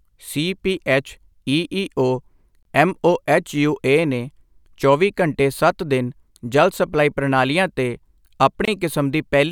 CPHEEO MOHUA ਨੇ ਚੌਵੀ ਘੰਟੇ ਸੱਤ ਦਿਨ ਜਲ ਸਪਲਾਈ ਪ੍ਰਣਾਲੀਆਂ ਤੇ ਆਪਣੀ ਕਿਸਮ ਦੀ ਪਹਿਲੀ